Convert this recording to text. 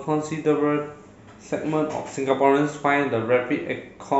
considerable segment of Singaporeans find the rapid economic